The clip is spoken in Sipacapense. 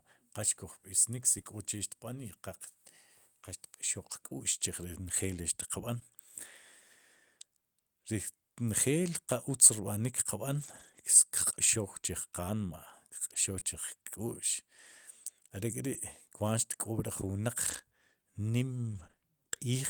qa xkuj b'iisniik si k'o che xtiq b'aan i qa qaxt'xoe qk'u'x chij ri njeel ri xtiq b'an, ri njeel ri qa utz rb'anik qb'an, kq'xow chij qanma', kq'xow chij qk'u'x are'k'ri'kwaat xtk'oob're' jun wnaq nimq'iij